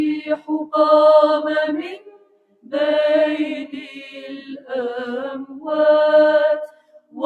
بين الأموات